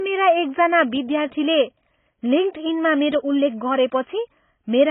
मेरा एकजना विद्यार्थीले लिङ्कडइनमा मेरो उल्लेख गरेपछि मेरा